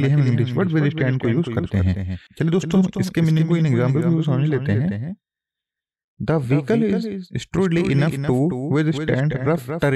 के लिए हम इंग्लिश वर्ड विद स्टैंड को यूज करते हैं चलिए दोस्तों हम इसके मीनिंग को इन एग्जाम्पल को समझ लेते हैं the vehicle is sturdily enough to withstand rough